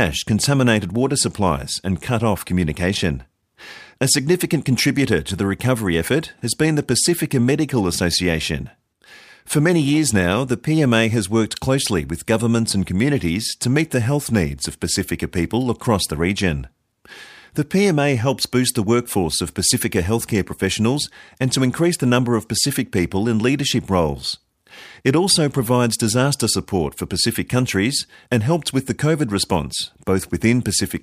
ash contaminated water supplies and cut off communication. A significant contributor to the recovery effort has been the Pasifika Medical Association. For many years now, the PMA has worked closely with governments and communities to meet the health needs of Pacifica people across the region. The PMA helps boost the workforce of Pacifica healthcare professionals and to increase the number of Pacific people in leadership roles. It also provides disaster support for Pacific countries and helped with the COVID response, both within Pacific